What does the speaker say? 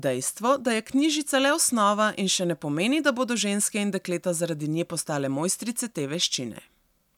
dejstvo, da je knjižica le osnova in še ne pomeni, da bodo ženske in dekleta zaradi nje postale mojstrice te veščine.